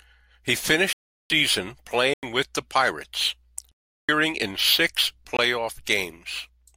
He finished season playing with the Pirates, appearing in six playoff games.